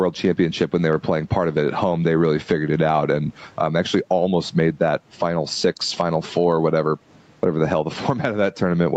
World Championship, when they were playing part of it at home, they really figured it out and um, actually almost made that final six, final four, whatever, whatever the hell the format of that tournament